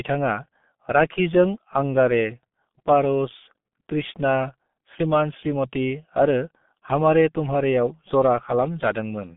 बिथाङा राखीजों अंगारे, पारस, तृष्णा, श्रीमान श्रीमती आरो हमारे तुमारेआव जरा खालाम जादों मोन